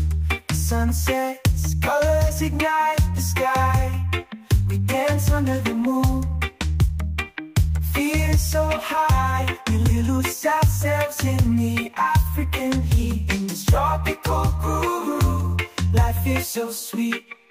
The sunset's colors ignite the sky We dance under the moon Fear so high We lose ourselves in the African heat In this tropical groove Life is so sweet